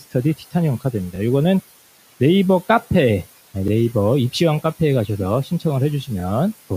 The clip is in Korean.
스터디 티타늄 카드입니다. 이거는 네이버 카페 네, 네이버 입시왕 카페에 가셔서 신청을 해주시면